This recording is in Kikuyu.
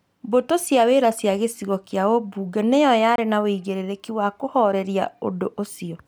Mbũtũ cia wĩra cia gĩcigo kĩa ũmbunge nĩyo yarĩ na wĩigĩrĩrĩki wa kũhoreria ũndũ ũcio